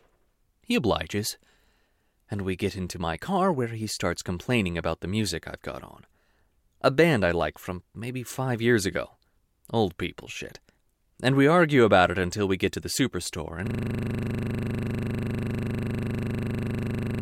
He obliges, and we get into my car where he starts complaining about the music I've got on. A band I like from maybe five years ago. Old people shit. And we argue about it until we get to the superstore, and